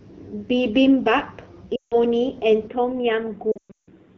Bibimbap Imoni and Tom Yam Goong